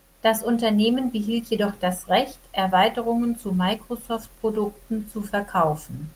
Das Unternehmen behielt jedoch das Recht, Erweiterungen zu Microsoft-Produkten zu verkaufen.